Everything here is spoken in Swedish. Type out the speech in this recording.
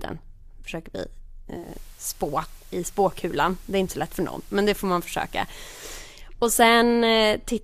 Försöker vi eh, spå i spåkulan. Det är inte så lätt för någon, men det får man försöka. Och sen eh, tittar